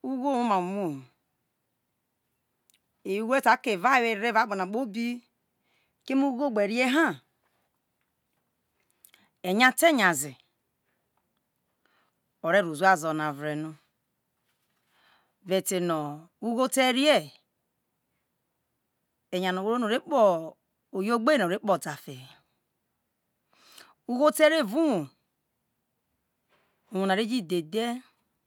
ugho woma umoho ere ta ke evawere evao akpo na kpobi keme ugho gbe rie na eya te nyaze ore ro uzuazo na ureno but no ugho te rie umo na re wo evawere ugho terie eya no wo re no ore kpe oyegbe na ore kpe oyegbe na ore kpe odafe he. Ugho te re evao umo umo na re jo dhe dhe